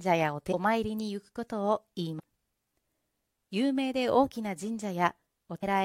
社やお寺お参りに行くことを言い有名で大きな神社やお寺